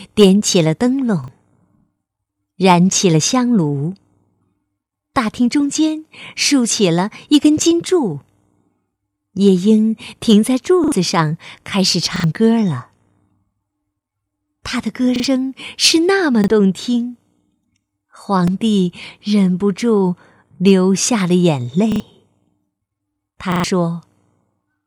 点起了灯笼。燃起了香炉，大厅中间竖起了一根金柱，夜莺停在柱子上开始唱歌了。他的歌声是那么动听，皇帝忍不住流下了眼泪。他说